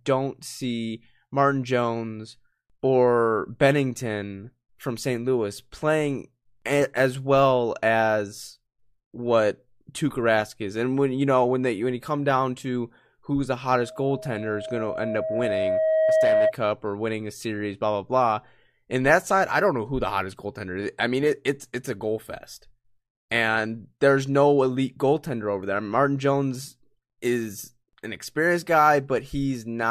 don't see Martin Jones or Binnington from St. Louis playing as well as what Tuukka Rask is, and when you know when they when you come down to who's the hottest goaltender is going to end up winning a Stanley Cup or winning a series, blah blah blah. In that side, I don't know who the hottest goaltender is. I mean, it, it's it's a goal fest, and there's no elite goaltender over there. Martin Jones is an experienced guy, but he's not